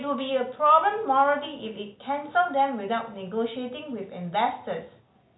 would be a problem morally if it cancelled them without negotiating with investors